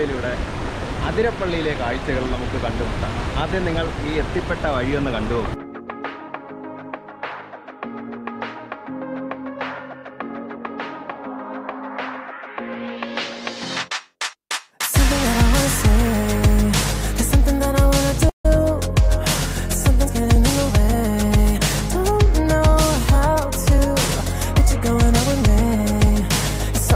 വീഡിയോയിലൂടെ അതിരപ്പള്ളിയിലെ കാഴ്ചകൾ നമുക്ക് കണ്ടുമുട്ടാം ആദ്യം നിങ്ങൾ ഈ എത്തിപ്പെട്ട വഴിയൊന്ന് കണ്ടുപോകും